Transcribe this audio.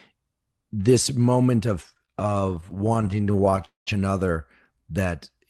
this moment of, of wanting to watch another that